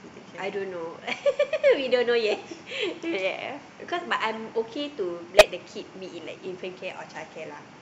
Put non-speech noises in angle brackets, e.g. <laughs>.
I don't know <laughs> we don't know yet <laughs> cause I'm okay to let the kid meet in like infant care or childcare lah